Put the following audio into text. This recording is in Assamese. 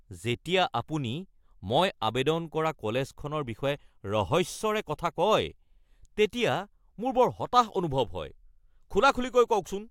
যেতিয়া আপুনি মই আৱেদন কৰা কলেজখনৰ বিষয়ে ৰহস্যৰে কথা কয় তেতিয়া মোৰ বৰ হতাশ অনুভৱ হয়। খুলাখুলিকৈ কওকচোন